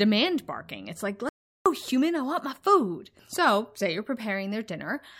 demand barking. It's like, let's human, I want my food. So, say you're preparing their dinner